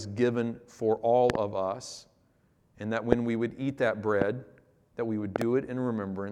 given for all of us, and that when we would eat that bread, that we would do it in remembrance